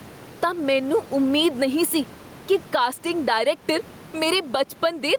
ਤਾਂ ਮੈਨੂੰ ਉਮੀਦ ਨਹੀਂ ਸੀ ਕੀ ਕਾਸਟਿੰਗ ਡਾਇਰੈਕਟਰ ਮੇਰੇ ਬਚਪਨ ਦੇ